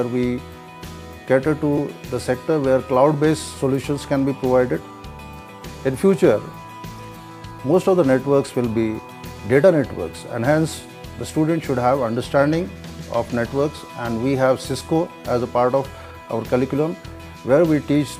we cater to the sector where cloud-based solutions can be provided. In future, most of the networks will be data networks and hence the student should have understanding of networks and we have Cisco as a part of our curriculum where we teach